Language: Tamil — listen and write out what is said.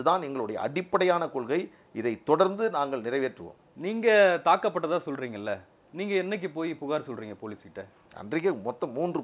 இதுதான் எங்களுடைய அடிப்படையான கொள்கை இதை தொடர்ந்து நாங்கள் நிறைவேற்றுவோம் நீங்கள் தாக்கப்பட்டதாக சொல்கிறீங்கல்ல நீங்கள் என்னைக்கு போய் புகார் சொல்கிறீங்க போலீஸ்கிட்ட அன்றைக்கு மொத்தம் மூன்று